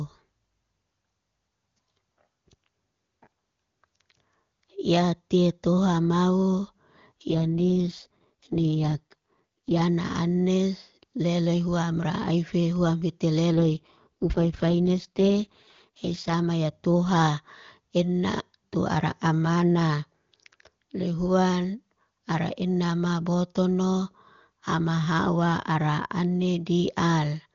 ya te toha mau yanis niyak, yana anes leloy huwa mara ife huwa mbite leloy, ufai faineste hesama ya tuha. Ena tu ara amana, lihuan ara ena maa botono, hama hawa are ane di'al.